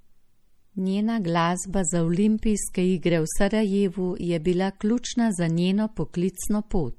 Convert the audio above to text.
Njena glasba za olimpijske igre v Sarajevu je bila ključna za njeno poklicno pot.